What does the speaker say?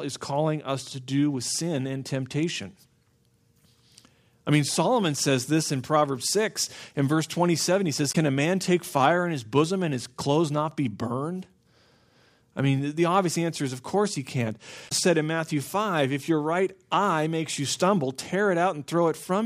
is calling us to do with sin and temptation. I mean, Solomon says this in Proverbs 6 in verse 27. He says, Can a man take fire in his bosom and his clothes not be burned? I mean, the obvious answer is, of course, he can't. said in Matthew 5 if your right eye makes you stumble, tear it out and throw it from